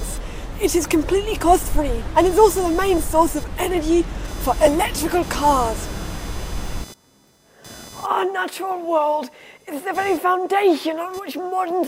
It is completely cost free and is also the main source of energy for electrical cars. Our natural world is the very foundation on which modern